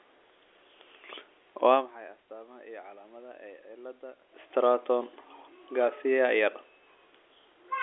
Waa maxay astamaha iyo calaamadaha ee cilada Stratton Garcia Yaar?